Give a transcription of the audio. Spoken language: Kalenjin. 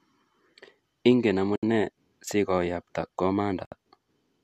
Ingen amune si ko yapta komanda